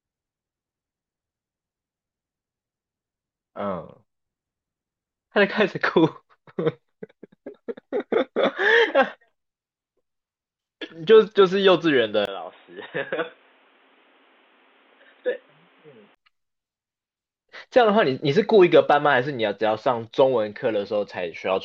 嗯，他就开始哭，就就是幼稚园的老师，对，嗯，这样的话你你你是雇一个班吗？还是你要只要上中文课的时候才需要